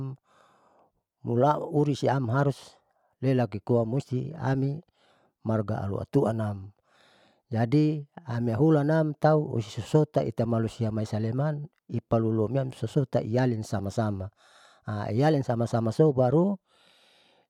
mula urisiam harus lelaki koa musti ami marga aloatuan nam, jadi ameahulanam kau osisuso'ota itamalusiam maisaleman ipaluloi sosota iali sama sama ialin sama sama sobaru